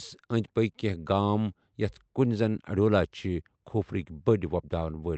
أنٛدۍ پٔکۍ کینٛہہ گام یتھ کٔنۍ زَن اڈیوالا چھِ کھوٗپرٕک بٔڑ وۄپداوَن وٲلۍ